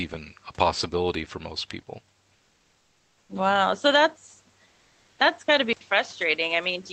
even a possibility for most people. Wow. So that's that's got to be frustrating. I mean, do you see